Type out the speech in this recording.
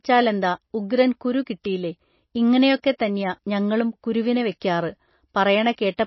പറ്റിച്ചാലെന്താ ഉഗ്രൻ കുരു കിട്ടീലെ ഇങ്ങനെയൊക്കെ തന്ന്യാ ഞങ്ങളും കുരുവിനെ വയ്ക്കാറ് പറയണ കേട്ടപ്പോൾ